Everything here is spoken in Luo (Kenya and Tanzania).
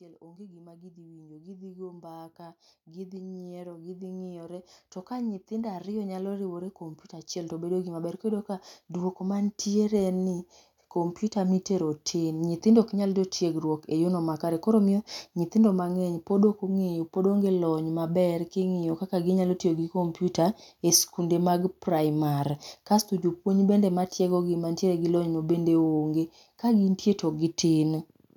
achiel onge gi ma gi dhi winjo, go mbaka, gi dhi nyiero, gi dhi ng'iyore. To ka nyithindo ariyo oriwore e kompyuta achiel to bedo gi ma ber iyudo ka dwoko ma nitiere en ni kompyuta mi itero tin nyithindo ok nya yudo tiegruok e yo no ma kare. Koro ema omiyo nyithindo mang'eny pod ok ong'eyo pod onge lony maber ki ing'iyo kaka gi nyalo tiyo gi kompyuta e sikunde mag primary. Kasto jopuonje ma tiego gi gi lony no bende onge ka gin nitie bende gi tin.